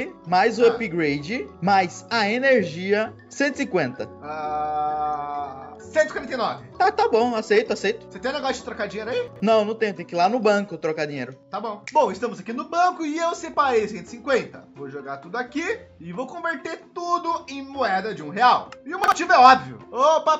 mais o ah. upgrade, mais a energia, 150. Ah. 149. Tá, tá bom, aceito, aceito. Você tem um negócio de trocar dinheiro aí? Não, não tem, tem que ir lá no banco trocar dinheiro. Tá bom. Bom, estamos aqui no banco e eu separei 150. Vou jogar tudo aqui e vou converter tudo em moeda de um real. E o motivo é óbvio. Ô,